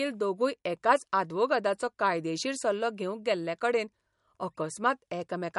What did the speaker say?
दोगूय एकाच आदवोगादाचो कायदेशीर सल्लो घेवंक गेल्लेकडेन अकस्मात एकामेकांक